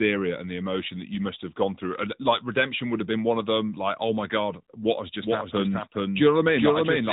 hysteria and the emotion that you must have gone through. Like redemption would have been one of them. Like, oh my god, what has just happened? Do you know what I mean? Like, I just